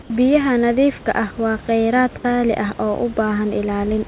Biyaha nadiifka ah waa kheyraad qaali ah oo u baahan ilaalin.